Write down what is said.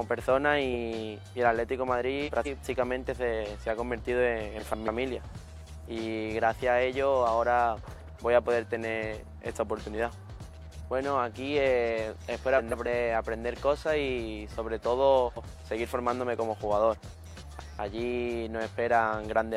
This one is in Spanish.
persona y, el Atlético Madrid prácticamente se, ha convertido en mi familia y gracias a ello ahora voy a poder tener esta oportunidad. Bueno, aquí eh, espero aprender, aprender cosas y sobre todo seguir formándome como jugador. Allí nos esperan grandes